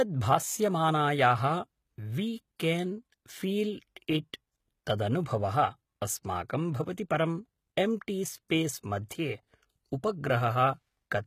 भास्यामानायाः we can feel it तदनुभवः अस्माकं भवति परं एम्टी स्पेस् मध्ये उपग्रहः